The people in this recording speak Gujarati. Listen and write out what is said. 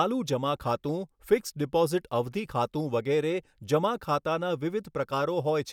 ચાલુ જમા ખાતું, ફીકસ્ડ ડીપોઝીટ અવધિ ખાતું વગેરે જમા ખાતાના વિવિધ પ્રકારો હોય